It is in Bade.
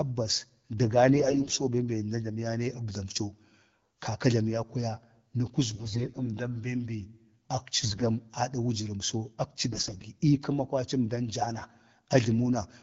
də gane yuu bem be əmda jlamiyane əbdamco, kaka jlama yau kwaya na kuzguze əmdan bem be akci əzgam adan wujərəmso, akci da sagi ii kəma kwaci əmdan jaa na ajlamu na